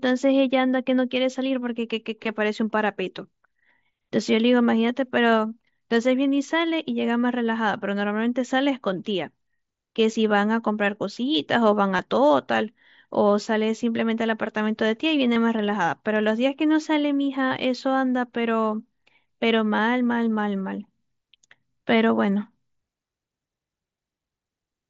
Entonces, ella anda que no quiere salir porque que, que que parece un parapeto. Entonces yo le digo, imagínate, pero entonces viene y sale y llega más relajada, pero normalmente sales con tía, que si van a comprar cositas o van a Total, o sale simplemente al apartamento de tía y viene más relajada. Pero los días que no sale, mija, eso anda, pero, pero mal, mal, mal, mal. Pero bueno,